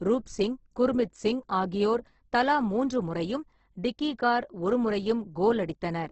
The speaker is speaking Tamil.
ரூப் சிங், குர்மித் சிங் ஆகியோர் தலா மூன்று முறையும், டிக்கி கார் ஒரு முறையும் கோல் அடித்தனர்.